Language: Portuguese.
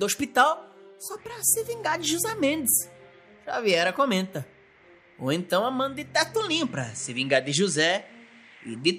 do hospital só pra se vingar de José Mendes. Xaviera comenta. Ou então a manda de teto limpa, se vingar de José e de